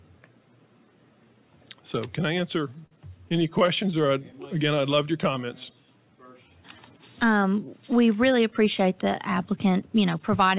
So can I answer any questions, or I'd, again, I'd love your comments. Um, we really appreciate the applicant, you know, providing